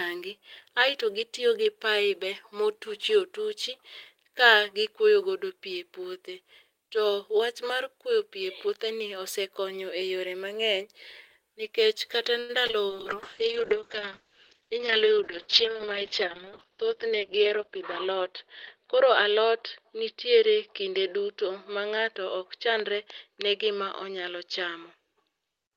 tangi aeto gitiyo gi paibe motuchi ituchi ka gikuoyo godo pii e puothe .To wach mar kuoyo pii e puothe ni osekonyo e yore mang'eny nikech kata ndalo oro iyudo ka inyalo yudo chiemo ma ichamo . Thothne gihero pidho alot , koro alot nitire kinde duto ma ng'ato ok chandre ne gima onyalo chamo.